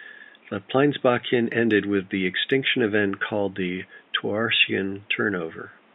The Pliensbachian ended with the extinction event called the Toarcian turnover.